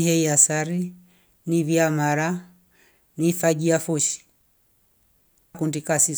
iheya saaru ni ivya mara ni iheiya foshiniso kasi